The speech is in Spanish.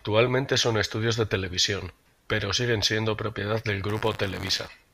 Actualmente son estudios de televisión, pero siguen siendo propiedad del Grupo Televisa.